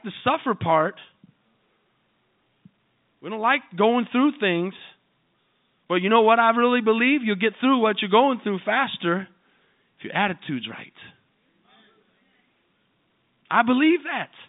the suffer part. We don't like going through things. But you know what? I really believe you'll get through what you're going through faster if your attitude's right. I believe that.